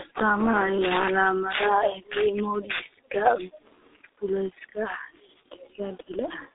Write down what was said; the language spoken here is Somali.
astamaha iyo calaamadaha Epidermolysiska bullosa, acantholytika dilaa ah?